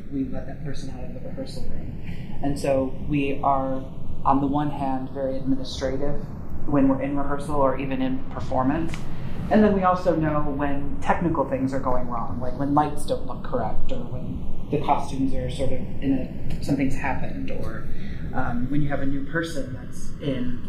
we let that person out of the rehearsal room, and so we are on the one hand very administrative when we're in rehearsal or even in performance and then we also know when technical things are going wrong, like when lights don't look correct, or when the costumes are sort of in a something's happened, or um, when you have a new person that's in